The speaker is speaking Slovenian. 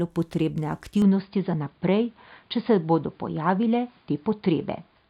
potrebne aktivnosti za naprej, če se bodo pojavile te potrebe.